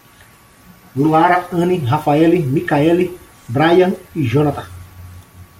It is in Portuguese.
Luara, Anny, Rafaele, Mikaele, Braian e Jonatha